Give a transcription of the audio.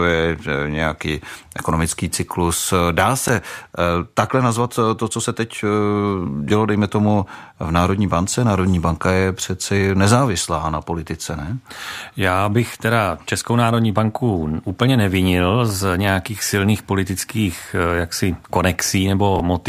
nějaký ekonomický cyklus. Dá se eh, takhle nazvat eh, to, co se teď eh, dělo, dejme tomu, v Národní bance? Národní banka je přeci nezávislá na politice, ne? Já bych teda Českou národní banku úplně nevinil z nějakých silných politických jaksi konexí nebo